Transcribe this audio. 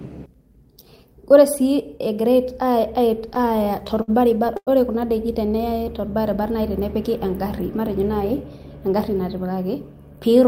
ore si egira ore kuna dakini tenepiki engari matejo nai engari natipikaki